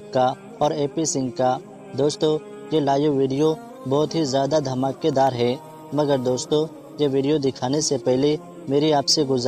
का और A P Singh का दोस्तों ये लाइव वीडियो बहुत ही ज़्यादा धमाकेदार है मगर दोस्तों ये वीडियो दिखाने से पहले मेरी आपसे